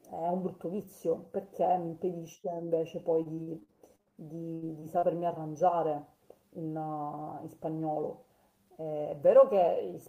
è un brutto vizio perché mi impedisce invece poi di di, di sapermi arrangiare in, uh, in spagnolo. Eh, è vero che gli